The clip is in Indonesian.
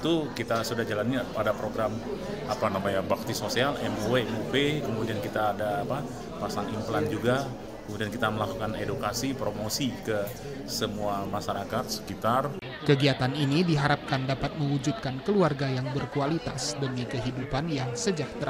satu kita sudah jalani pada program apa namanya bakti sosial MUW MUP kemudian kita ada apa pasang implan juga kemudian kita melakukan edukasi, promosi ke semua masyarakat sekitar. Kegiatan ini diharapkan dapat mewujudkan keluarga yang berkualitas demi kehidupan yang sejahtera.